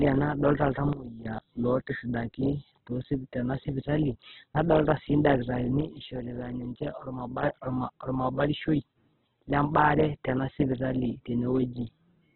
ena adolita iltamuoyia nadolita ildakitarini ishorita ninje olmabarishoi lembaare tena sipitali tene wueji